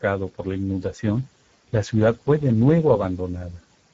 por la inundación, la ciudad fue de nuevo abandonada.